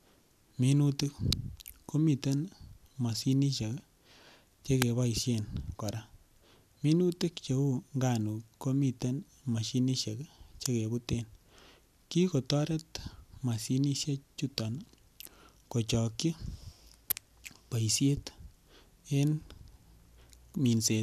temik cheboisoen